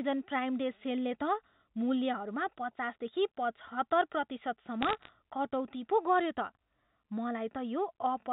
Amazon prime day सेलले त मूल्यहरूमा पचासदेखि पचहत्तर प्रतिशतसम्म कटौती पो गऱ्यो त! मलाई त यो